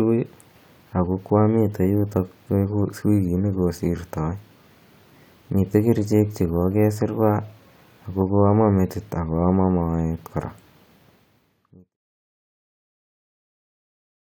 ako ko amite yutok wikit ne ko sirtai, mitei kerichek che kokesirwa ako ko ama metit ak ko ama maet kora. Mitei kerichek che kokesirwa ako mapais